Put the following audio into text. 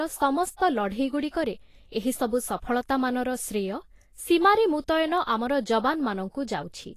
ସମସ୍ତ ଲଢ଼େଇଗୁଡ଼ିକରେ, ଏହିସବୁ ସଫଳତା ମାନର ଶ୍ରେୟ ସୀମାରେ ମୁତୟନ ଆମର ଯବାନମାନଙ୍କୁ ଯାଉଛି